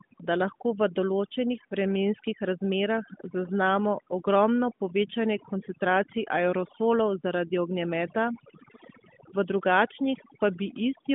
da lahko v določenih vremenskih razmerah zaznamo ogromno povečanje koncentracij aerosolov zaradi ognjemeta, v drugačnih pa bi isti